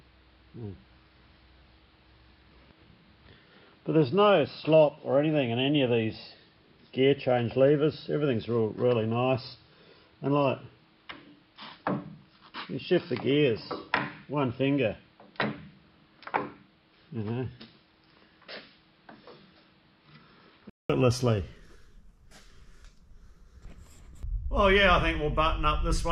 But there's no slop or anything in any of these gear change levers. Everything's real, really nice. And like, you shift the gears, one finger. You know, effortlessly well, yeah, I think we'll button up this